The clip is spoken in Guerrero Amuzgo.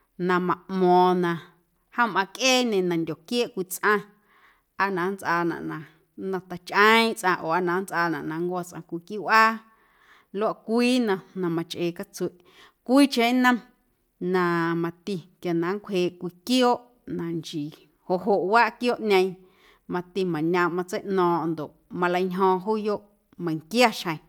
na maꞌmo̱o̱ⁿ na jom mꞌaceeⁿñe na ndyoquieeꞌ cwii tsꞌaⁿ aa na nntsꞌaanaꞌ na tachꞌeeⁿꞌ tsꞌaⁿ oo aa na nntsꞌaanaꞌ na nncwo̱ tsꞌaⁿ cwii quiiꞌ wꞌaa luaꞌ cwii nnom na machꞌee catsueꞌ, cwiicheⁿ nnom na mati quia na nncwjeeꞌ cwii quiooꞌ na nchii joꞌ joꞌ waaꞌ quiooꞌñeeⁿ mati mañoomꞌ matseiꞌno̱o̱ⁿꞌo̱ⁿ ndoꞌ maleintyjo̱o̱ⁿ juuyoꞌ meiⁿnquia xjeⁿ